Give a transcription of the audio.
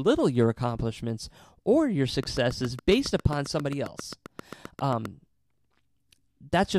belittle your accomplishments or your successes based upon somebody else. Um, that's just